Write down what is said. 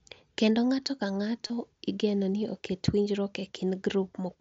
Kendo ng�ato ka ng�ato igeno ni oket winjruok e kind grup